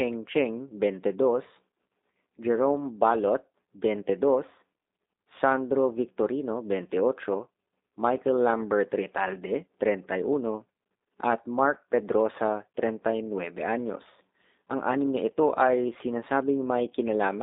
Cheng Cheng, 22, Jerome Balot, 22, Sandro Victorino, 28, Michael Lambert Ritalde, 31, at Mark Pedrosa, 39 anyos. Ang anim na ito ay sinasabing may kinalaman